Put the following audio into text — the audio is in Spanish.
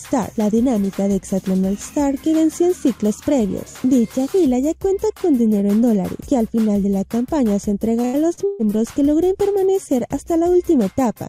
Star. La dinámica de Hexatlon Star que venció en ciclos previos. Dicha fila ya cuenta con dinero en dólares, que al final de la campaña se entregará a los miembros que logren permanecer hasta la última etapa.